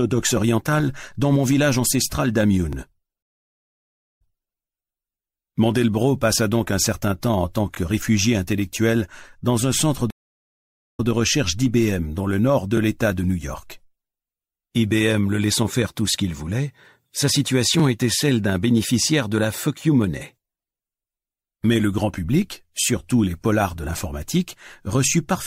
orthodoxes orientales dans mon village ancestral d'Amyun. Mandelbrot passa donc un certain temps en tant que réfugié intellectuel dans un centre de recherche d'IBM dans le nord de l'État de New York. IBM le laissant faire tout ce qu'il voulait, sa situation était celle d'un bénéficiaire de la fuck you money. Mais le grand public, surtout les polars de l'informatique, reçut